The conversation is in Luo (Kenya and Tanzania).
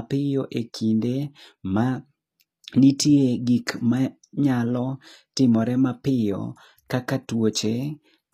mapiyo e kinde ma nitie gik ma nyalo timore mapiyo kaka tuoche